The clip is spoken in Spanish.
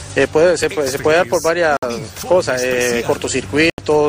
Eh, se, puede, dar por varias cosas, cortocircuitos,